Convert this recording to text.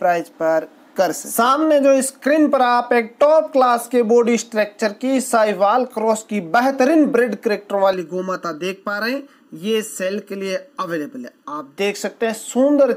prize पर कर सकते सामने जो स्क्रीन पर आप एक टॉप क्लास के बॉडी स्ट्रक्चर की साइवाल क्रॉस की बेहतरीन ब्रिड करेक्टर वाली गोमाता देख पा रहे हैं ये सेल के लिए अवेलेबल है आप देख सकते हैं सुंदर